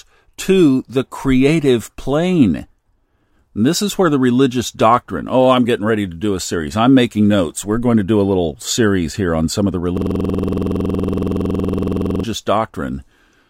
to the creative plane. And this is where the religious doctrine, oh, I'm getting ready to do a series. I'm making notes. We're going to do a little series here on some of the religious religious doctrine